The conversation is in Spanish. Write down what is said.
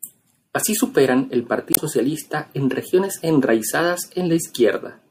Así superan el Partido Socialista en Regiones enraizadas en la izquierda.